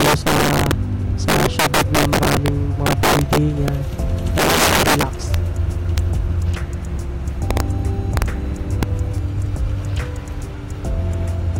sa sa syudad na maraming mga building yan, na nakaka-relax.